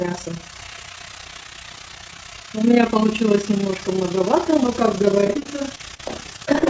мясо. У меня получилось немножко многовато, но, как говорится,